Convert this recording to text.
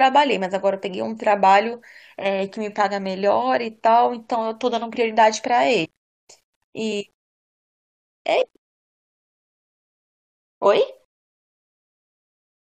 trabalhei, mas agora eu peguei um trabalho, é, que me paga melhor e tal, então eu tô dando prioridade pra ele. E. é Oi?